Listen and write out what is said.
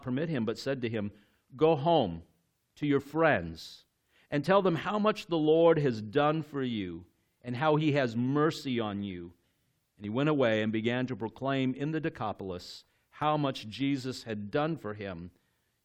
permit him, but said to him, Go home to your friends and tell them how much the Lord has done for you and how he has mercy on you. And he went away and began to proclaim in the Decapolis how much Jesus had done for him,